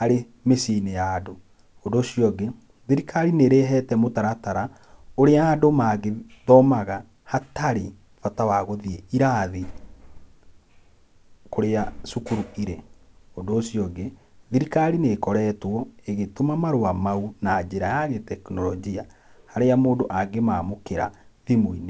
harĩ mĩciĩ-inĩ ya andũ. Ũndũ ũcio ũngĩ, thirikari nĩĩrehete mũtaratara ũria andũ mangĩthomaga hatarĩ bata wa gũthiĩ irathi kũrĩa cukuru irĩ. Ũndũ ũcio ũngĩ, thirikari nĩ ĩkoretwo ĩgĩtuma marũa mau na njĩra ya gĩtekinoronjia harĩa mũndũ angĩmamũkĩra thimũ-inĩ